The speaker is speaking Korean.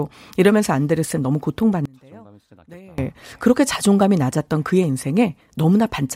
이러면서 안데르센 너무 고통받는데요. 네. 그렇게 자존감이 낮았던 그의 인생에 너무나